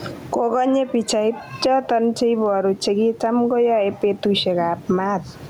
Kongonye pichait choton cheboru chekitam koyoe betushek ab maat.